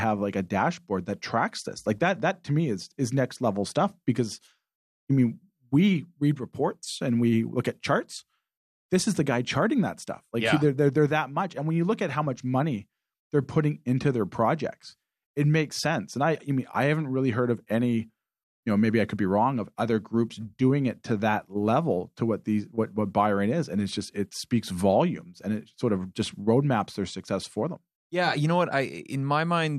have like a dashboard that tracks this. Like that, that to me is is next level stuff because I mean, we read reports and we look at charts, this is the guy charting that stuff. Like yeah. they're, they're, they're that much. And when you look at how much money they're putting into their projects, it makes sense. And I, I mean, I haven't really heard of any, you know, maybe I could be wrong of other groups doing it to that level to what these, what, what Byron is. And it's just, it speaks volumes and it sort of just roadmaps their success for them. Yeah, you know what? I in my mind,